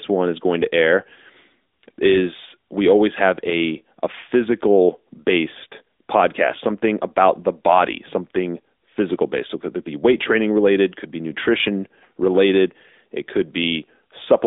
one is going to air. Is we always have a a physical based podcast, something about the body, something physical based. So it could be weight training related, could be nutrition related, it could be